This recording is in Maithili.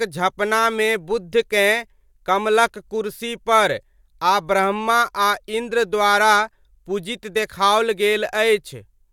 झँपनामे बुद्धकेँ कमलक कुरसीपर आ ब्रह्मा आ इन्द्र द्वारा पूजित देखाओल गेल अछि।